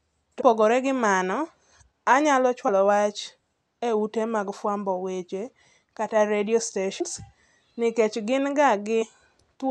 To kopogore gi mano, anyalo chwalo wach e ute mag fwambo weche kata radio stations nikech gin ga gi